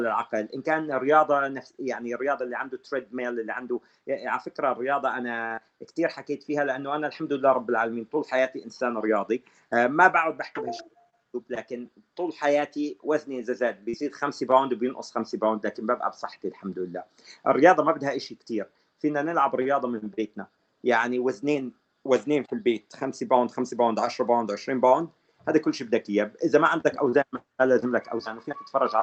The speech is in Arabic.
للعقل ان كان رياضه نفس يعني الرياضه اللي عنده تريد ميل اللي عنده يعني على فكره الرياضه انا كثير حكيت فيها لانه انا الحمد لله رب العالمين طول حياتي انسان رياضي آه، ما بقعد بحكي بهالشيء لكن طول حياتي وزني اذا زاد بيزيد 5 باوند وبينقص 5 باوند لكن ببقى بصحتي الحمد لله الرياضه ما بدها شيء كثير فينا نلعب رياضه من بيتنا يعني وزنين وزنين في البيت 5 باوند 5 باوند 10 باوند 20 باوند هذا كل شيء بدك اياه اذا ما عندك اوزان ما لازم لك اوزان وفينك تتفرج على